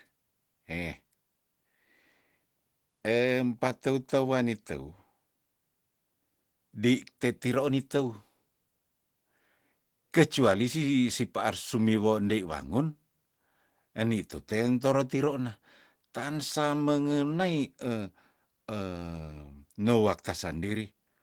heh empatou touwan niteu dei tetiro niteu kecuali si sipaar sumiwon dei wangun enitute ntoro tiro na taan samengenei nuwak tasandiri